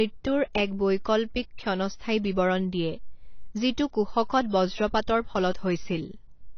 মৃত্যুৰ এক বৈকল্পিক ক্ষণস্থায়ী বিৱৰণ দিয়ে, যিটো কুশকত বজ্ৰপাতৰ ফলত হৈছিল।